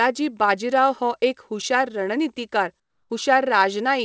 बालाजी बाजीराव हो एक हुशार रणनितीकार, हुशार राजनयिक